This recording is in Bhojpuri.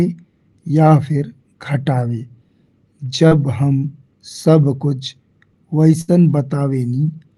या फिर घटावे। जब हम सब कुछ वइसन बतावनी